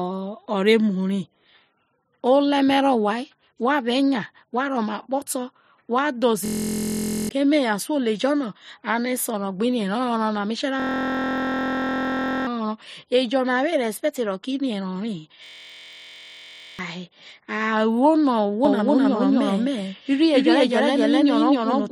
O ore muri ole me ro owha wha be nya na wha reho omakpoto wha dhozo keme asoite jo no ano esero gbe inirro ho orro na ame serami ho orro he rri ejo re je le no iniorro whu no